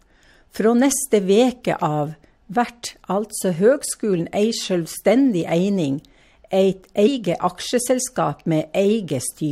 Frå neste veke av vert altså høgskulen ei sjølvstendig eining, eit eige aksjeselskap med eige